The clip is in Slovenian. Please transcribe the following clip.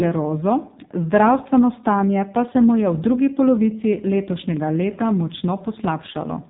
sklerozo, zdravstveno stanje pa se mu je v drugi polovici letošnjega leta močno poslabšalo.